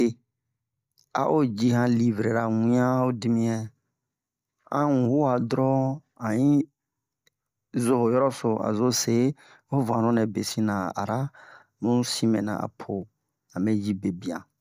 te a'o ji han livrera wiyan ho dimiyan a un huwa doron an i zo ho yoroso a zo se ho vano nɛ besin na a ara mu sin mɛna a po a mɛ ji bebian